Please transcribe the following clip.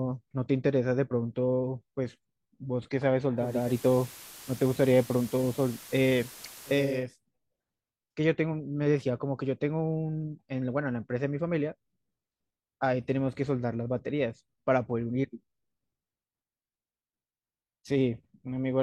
no, no te interesa de pronto, pues vos que sabes soldar y todo, no te gustaría de pronto, sol- eh, eh, es que yo tengo, un- me decía como que yo tengo un, en, la- bueno, en la empresa de mi familia, ahí tenemos que soldar las baterías para poder unir. Sí, un amigo de